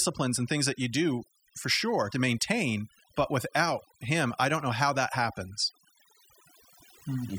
disciplines and things that you do for sure to maintain, but without him, I don't know how that happens. Hmm. Mm-hmm.